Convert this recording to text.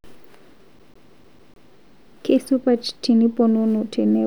Keisupat tiniponunu tenobo